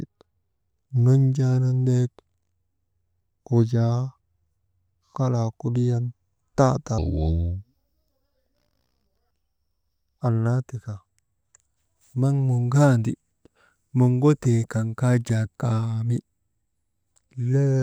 nunjaanan ndek wujaa, ŋalaa kuliyan taadaa waŋ annaa tika maŋ muŋgaandi, muŋgetee kan kaa jaa kaami, loolo